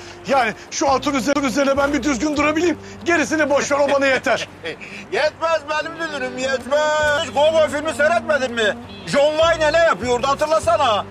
Yani şu atın üzerine ben bir düzgün durabileyim. Gerisini boş ver o bana yeter. yetmez benim dönürüm yetmez. hiç kovboy filmi seyretmedin mi? John Wayne ne yapıyordu hatırlasana